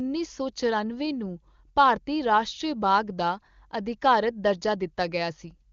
ਉੱਨੀ ਸੌ ਚਰਨਵੇਂ ਨੂੰ ਭਾਰਤੀ ਰਾਸ਼ਟਰੀ ਬਾਗ਼ ਦਾ ਅਧਿਕਾਰਤ ਦਰਜਾ ਦਿੱਤਾ ਗਿਆ ਸੀ।